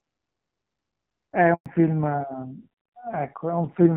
È un film, eh, ecco, è un film,